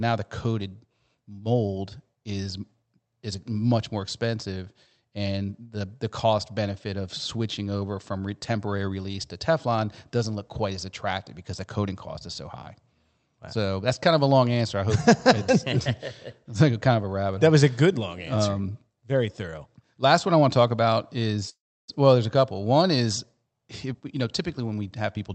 now the coated mold is is much more expensive, and the the cost benefit of switching over from re- temporary release to Teflon doesn't look quite as attractive because the coating cost is so high. Wow. So that's kind of a long answer. I hope it's, it's like a kind of a rabbit. That was a good long answer. Um, Very thorough. Last one I want to talk about is well, there's a couple. One is you know, typically when we have people